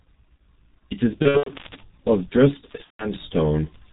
It is built of dressed sandstone